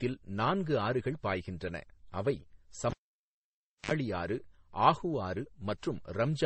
நான்கு ஆறுகள் பாய்கின்றன, அவை காளி ஆறு, ஆஹூ ஆறு மற்றும் ரம்ஜான்